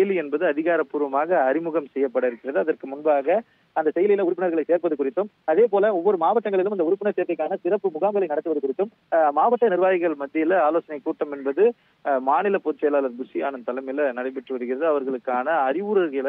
செயலி என்பது அதிகாரப்பூர்வமாக அறிமுகம் செய்யப்பட இருக்கிறது அதற்கு முன்பாக அந்த செயலியில உறுப்பினர்களை சேர்ப்பது குறித்தும் அதே போல ஒவ்வொரு மாவட்டங்களிலும் இந்த உறுப்பினர் சேர்க்கைக்கான சிறப்பு முகாம்களை நடத்துவது குறித்தும் மாவட்ட நிர்வாகிகள் மத்தியில ஆலோசனை கூட்டம் என்பது மாநில பொதுச் செயலாளர் புஷி ஆனந்த் தலைமையில நடைபெற்று வருகிறது அவர்களுக்கான அறிவுரைகளை